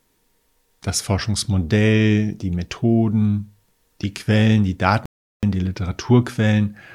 das Forschungsmodell, die Methoden, die Quellen, die Datenquellen, die Literaturquellen,